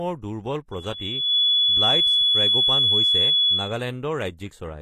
দুৰ্বল প্ৰজাতি Blyth's tragopan হৈছে নাগালেণ্ডৰ ৰাজ্যিক চৰাই।